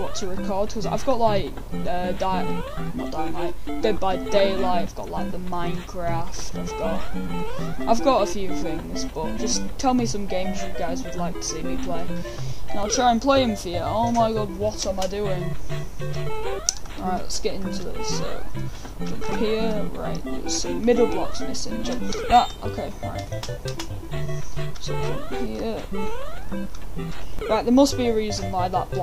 what to record, because I've got, like, uh, di not light. Dead by Daylight, I've got, like, the Minecraft, I've got... I've got a few things, but just tell me some games you guys would like to see me play. And I'll try and play games here. Oh my god, what am I doing? Alright, let's get into this. So, jump here, right, let's see. Middle block's missing, jump. okay, So, jump here. Right, there must be a reason why that